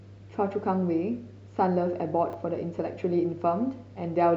Choa Chu Kang Way Sunlove Abode for the Intellectually Infirmed and Dell